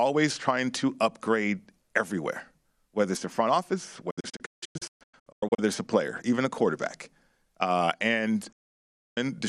always trying to upgrade everywhere whether it's the front office, whether it's the coaches, or whether it's a player, even a quarterback. Uh, and Cleveland,